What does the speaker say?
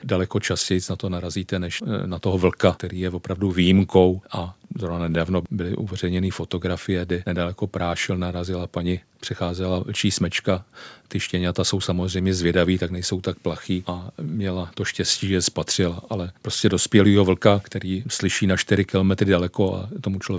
Daleko častěji na to narazíte než eh, na toho vlka, který je opravdu výjimkou. A zrovna nedávno byly uveřejněny fotografie, kdy nedaleko prášil narazila paní přecházela lčí smečka. Ty štěňata jsou samozřejmě zvědaví, tak nejsou tak plachý a měla to štěstí, že spatřila. Ale prostě dospělýho vlka, který slyší na 4 km daleko a tomu